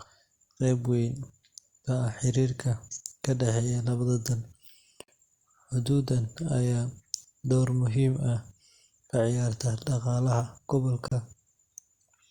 qeyb weyn ka ah xiriirka ka dhexeeya labada dal. Xuduuddan ayaa door muhiim ah ka ciyaarta dhaqaalaha gobolka,